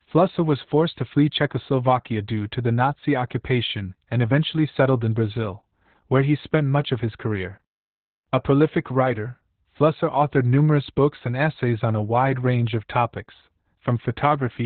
Flusser was forced to flee Czechoslovakia due to the Nazi occupation and eventually settled in Brazil, where he spent much of his career. A prolific writer, Flusser authored numerous books and essays on a wide range of topics, from photography